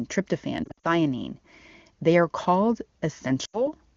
tryptophan, methionine. They are called essential